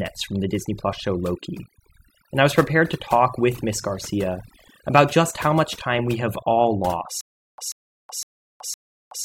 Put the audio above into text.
Minutes from the Disney Plus show Loki. And I was prepared to talk with Miss Garcia about just how much time we have all lost